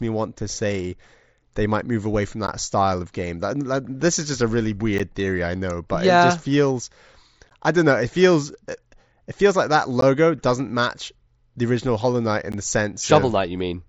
me want to say they might move away from that style of game. That, that this is just a really weird theory, I know, but yeah. it just feels I don't know, it feels it feels like that logo doesn't match the original Hollow Knight in the sense Shovel of, Knight, you mean?